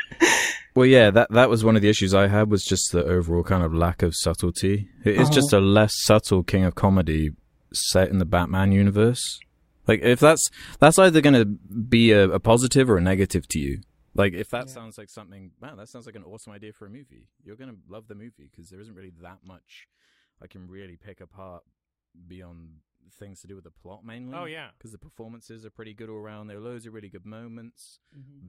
well, yeah, that that was one of the issues I had was just the overall kind of lack of subtlety. It is oh. just a less subtle King of Comedy set in the Batman universe. Like if that's that's either going to be a, a, positive or a negative to you. Like if that yeah. sounds like something, man, that sounds like an awesome idea for a movie. You're going to love the movie because there isn't really that much I can really pick apart beyond things to do with the plot mainly. Oh yeah, because the performances are pretty good all around. There are loads of really good moments. Mm-hmm.